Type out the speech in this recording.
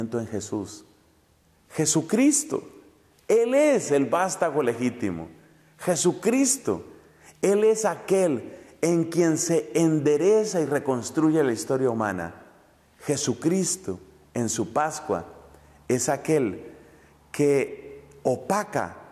en Jesús. Jesucristo, Él es el vástago legítimo. Jesucristo, Él es aquel en quien se endereza y reconstruye la historia humana. Jesucristo en su Pascua es aquel que opaca